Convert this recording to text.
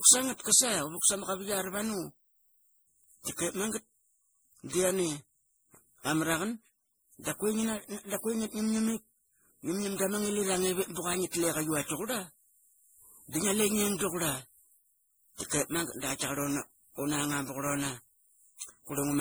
qasa. Dep mangat diani dqa maraqan dap que ngim dama ngilirang i vep braqurle ngiang tuqurla tkikep mangat do nanga ba quringua